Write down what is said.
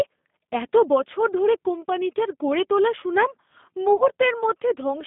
এত বছর ধরে কোম্পানিটার গড়ে তোলা সুনাম মুহূর্তের মধ্যে ধ্বংস